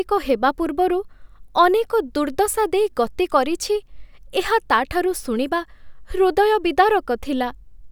ହେବା ପୂର୍ବରୁ ଅନେକ ଦୁର୍ଦ୍ଦଶା ଦେଇ ଗତି କରିଛି, ଏହା ତା'ଠାରୁ ଶୁଣିବା ହୃଦୟ ବିଦାରକ ଥିଲା